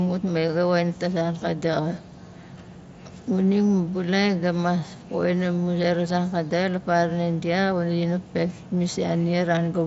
mumut mai gai woxin tazan ka daxa xuning ma bulai ga mas poxin amu zera zan ka daxa la para nandia wana dina pen pnis ya nia la ran ga